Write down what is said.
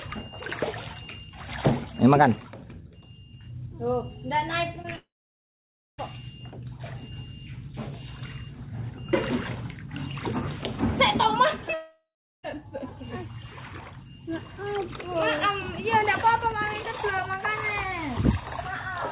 Ini makan. Tuh, enggak naik kerupuk. Saya tahu